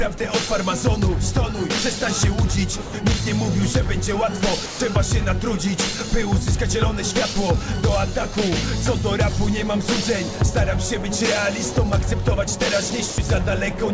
prawdę od farmazonu Stonuj, przestań się łudzić Nikt nie mówił, że będzie łatwo Trzeba się natrudzić, by uzyskać zielone światło Do ataku, co do rapu nie mam złudzeń Staram się być realistą, akceptować teraźniejszość Za daleko,